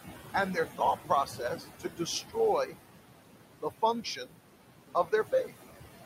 and their thought process to destroy the function of their faith.